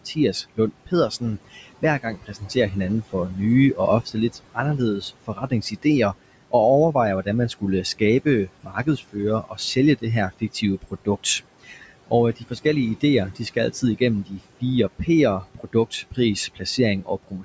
Mathias Lund Pedersen hver gang præsenterer hinanden for nye og ofte lidt anderledes forretningsidéer og overvejer, hvordan man skulle skabe, markedsføre og sælge det her fiktive produkt. Og øh, de forskellige idéer, de skal altid igennem de fire P'er, produkt, pris, placering og